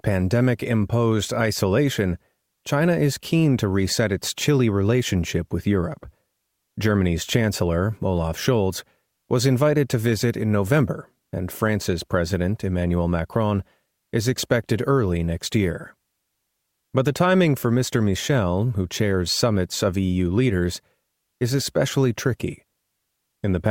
pandemic imposed isolation, China is keen to reset its chilly relationship with Europe. Germany's Chancellor, Olaf Scholz, was invited to visit in November and France's president, Emmanuel Macron, is expected early next year. But the timing for Mr. Michel, who chairs summits of EU leaders, is especially tricky. In the